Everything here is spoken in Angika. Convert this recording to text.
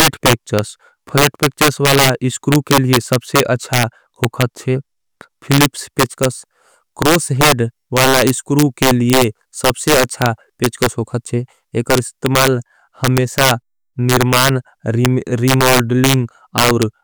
पेचकस फलेट पेचकस वाला इसकुरू के लिए। सबसे अच्छा होखत है फिलिप्स पेचकस क्रोस हेड। वाला इसकुरू के लिए सबसे अच्छा पेचकस होखत है। एकर इसत्माल हमेशा निर्मान रीमॉडलिंग और।